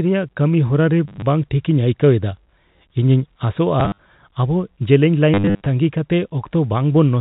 ᱨᱮᱭᱟᱜ ᱠᱟᱹᱢᱤᱦᱚᱨᱟ ᱨᱮ ᱵᱟᱝ ᱴᱷᱤᱠ ᱤᱧ ᱟᱹᱭᱠᱟᱹᱣ ᱮᱫᱟ; ᱤᱧᱤᱧ ᱟᱥᱚᱜᱼᱟ ᱟᱵᱚ ᱡᱮᱞᱮᱧ ᱞᱟᱹᱭᱤᱱ ᱨᱮ ᱛᱟᱸᱜᱤ ᱠᱟᱛᱮ ᱚᱠᱛᱚ ᱵᱟᱝ ᱵᱚᱱ